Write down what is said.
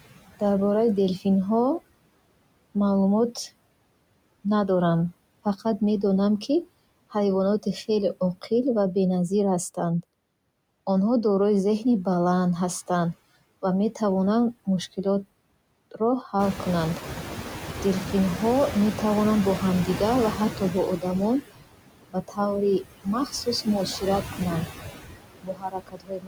Дар бораи делфинҳо маълумот надорам. Фақат медонам, ки ҳайвоноти хеле оқил ва беназир ҳастанд. Онҳо дорои зеҳни баланд ҳастанд ва метавонанд мушкилотро ҳал кунанд. Делфинҳо метавонанд бо ҳамдигар ва ҳатто бо одамон ба таври махсус муошират кунанд. Бо ҳаракатҳои